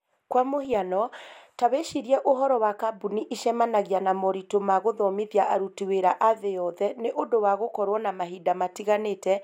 Kwa mũhiano, ta wĩcirie ũhoro wa kambuni ĩcemanagia na moritũ ma gũthomithia aruti wĩra a thĩ yothe nĩ ũndũ wa gũkorũo na mahinda matiganĩte